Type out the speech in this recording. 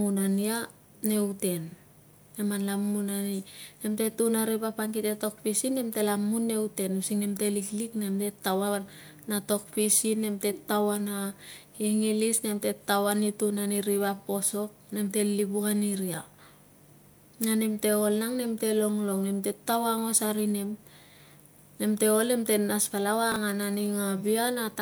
ania nei uten. Neman la mun ani, nem te tun, a ri vap ang kite tokpisin, nem anla mun nei uten using nemte liklik, nem te taoa na tokpisin, nem te taoa na ingilis, nem te taoa ni tun ni ri vap posok, nem te livuk aniria na nem te ol nang, nem te longlong. Nem te taoa aungos a ri nem, nem te ol, nem te nas palau a angan ani ngavia na